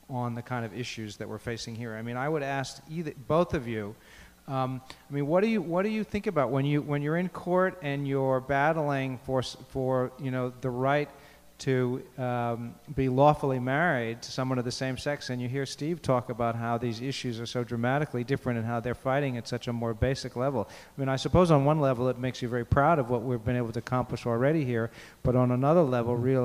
on the kind of issues that we're facing here. I mean, I would ask either both of you. Um, I mean, what do you what do you think about when you when you're in court and you're battling for for you know the right to um, be lawfully married to someone of the same sex. And you hear Steve talk about how these issues are so dramatically different and how they're fighting at such a more basic level. I mean, I suppose on one level it makes you very proud of what we've been able to accomplish already here, but on another level